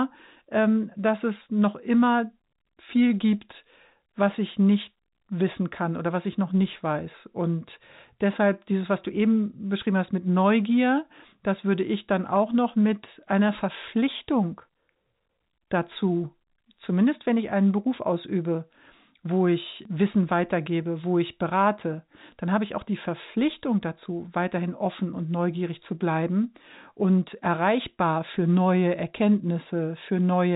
ähm, dass es noch immer viel gibt, was ich nicht wissen kann oder was ich noch nicht weiß. Und deshalb dieses, was du eben beschrieben hast mit Neugier, das würde ich dann auch noch mit einer Verpflichtung dazu, zumindest wenn ich einen Beruf ausübe, wo ich Wissen weitergebe, wo ich berate, dann habe ich auch die Verpflichtung dazu, weiterhin offen und neugierig zu bleiben und erreichbar für neue Erkenntnisse, für neue